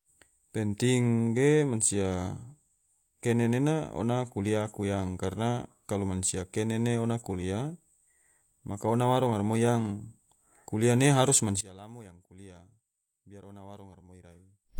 Penting ge, mansia kene nena ona kuliah aku yang, karna kalo mansia kene ne ona kuliah maka ona waro garamoi yang, kuliah ne harus mansia lamo yang kuliah, biar ona wwaro garamoi rai